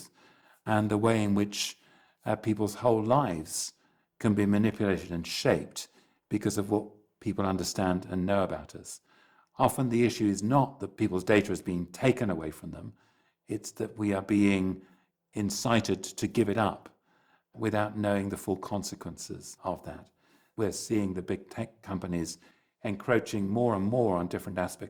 and the way in which uh, people's whole lives can be manipulated and shaped because of what people understand and know about us. Often the issue is not that people's data is being taken away from them, it's that we are being incited to give it up without knowing the full consequences of that. We're seeing the big tech companies encroaching more and more on different aspects